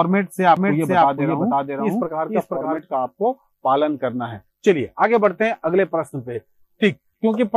format से आपको ये बता दे रहा हूं कि इस प्रकार का फॉर्मेट का आपको पालन करना है चलिए आगे बढ़ते हैं अगले प्रश्न पे ठीक क्योंकि